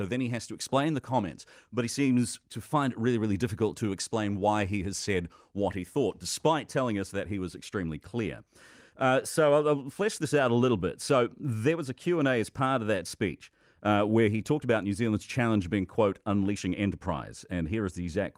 then he has to explain the comments, but he seems to find it really, really difficult to explain why he has said what he thought, despite telling us that he was extremely clear. Uh, so I'll, I'll, flesh this out a little bit. So there was a Q&A as part of that speech. Uh, where he talked about New Zealand's challenge being, quote, unleashing enterprise. And here is the exact